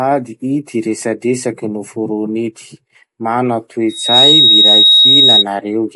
ity resadresaky noforony ity: Mana toetsay miray hinao nareo